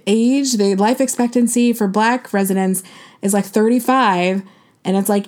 age, the life expectancy for Black residents is like 35, and it's like